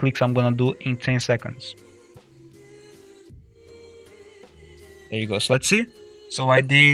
clicks I'm gonna do in 10 seconds. There you go. So let's see. So I did